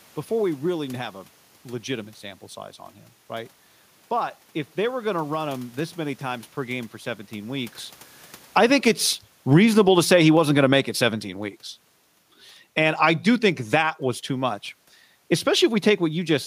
before we really have a legitimate sample size on him, right? But if they were going to run him this many times per game for 17 weeks, I think it's reasonable to say he wasn't going to make it 17 weeks. And I do think that was too much, especially if we take what you just